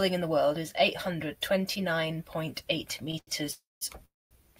building in the world is eight hundred twenty nine point eight meters